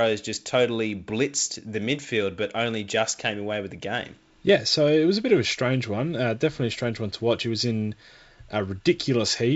Crows just totally blitzed the midfield, but only just came away with the game. Yeah, so it was a bit of a strange one. Uh, definitely a strange one to watch. It was in a ridiculous heat,